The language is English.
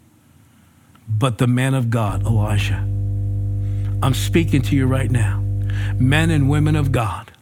but the man of God, Elijah. I'm speaking to you right now, men and women of God